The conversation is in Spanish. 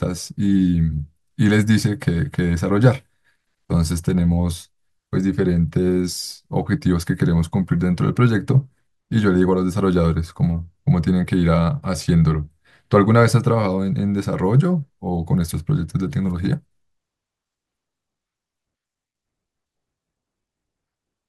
y, y les dice que, que desarrollar. Entonces tenemos pues diferentes objetivos que queremos cumplir dentro del proyecto y yo le digo a los desarrolladores cómo, cómo tienen que ir a- haciéndolo. ¿Tú alguna vez has trabajado en, en desarrollo o con estos proyectos de tecnología?